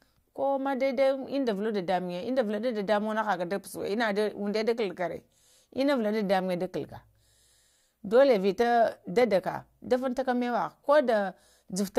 dai-dai onda vulo dadamŋye, inda valudu dadamoyo na haka da puso onda da kalukara, ina valaɗa dadamuŋya ɗakalaka, dola vita dadaka da fantaka məwaha ko a